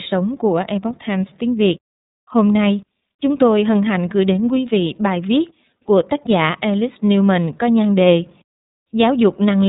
Sống của Epoch Times Tiếng Việt. Hôm nay, chúng tôi hân hạnh gửi đến quý vị bài viết của tác giả Alice Newman có nhan đề Giáo dục năng